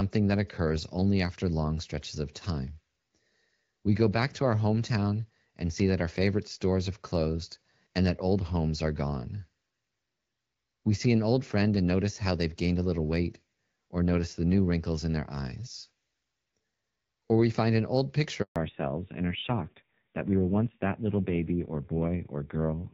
something that occurs only after long stretches of time. We go back to our hometown and see that our favorite stores have closed and that old homes are gone. We see an old friend and notice how they've gained a little weight or notice the new wrinkles in their eyes. Or we find an old picture ourselves and are shocked that we were once that little baby or boy or girl